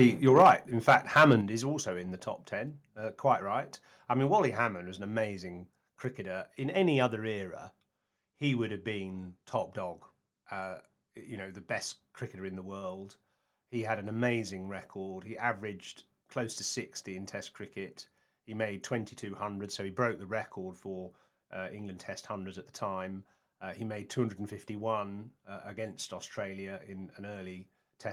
you're right. In fact, Hammond is also in the top 10. Uh, quite right. I mean, Wally Hammond was an amazing cricketer. In any other era, he would have been top dog. Uh, you know the best cricketer in the world. He had an amazing record. He averaged close to 60 in Test cricket. He made 2200, so he broke the record for uh, England Test hundreds at the time. Uh, he made 251 uh, against Australia in an early Test